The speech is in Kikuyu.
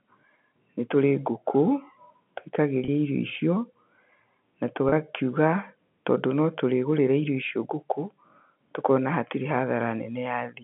nĩ tũrĩ ngũkũ, tũikagĩria irio icio, na tũgakiuga tondũ no tũrĩgũrĩra irio icio ngũkũ, tũkona hatirĩ hathara nene yathiĩ.